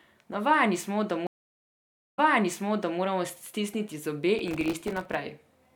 Navajeni smo, da moramo stisniti zobe in gristi naprej.